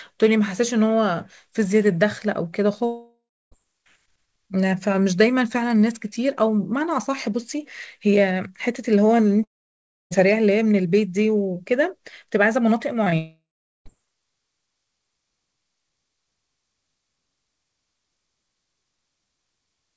قلت لي ما حسيتش ان هو في زياده دخل او كده خالص ن- فمش دايما فعلا ناس كتير او معنى اصح بصي هي حته اللي هو ال- المشاريع اللي هي من البيت دي وكده بتبقى عايزه مناطق معينه